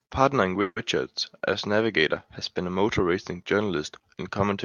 Partnering Richards as navigator has been motor racing journalist and commentator